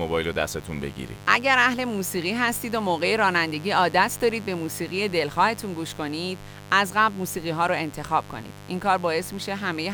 موبایل رو دستتون بگیرید. اگر اهل موسیقی هستید و موقع رانندگی عادت دارید به موسیقی دلخواهتون گوش کنید، از قبل موسیقی ها رو انتخاب کنید. این کار باعث میشه همه